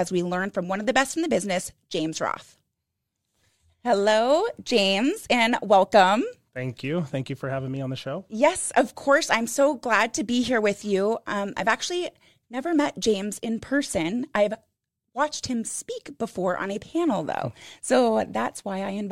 as we learn from one of the best in the business, James Roth. Hello, James, and welcome. Thank you. Thank you for having me on the show. Yes, of course. I'm so glad to be here with you. Um, I've actually never met James in person. I've watched him speak before on a panel, though. So that's why I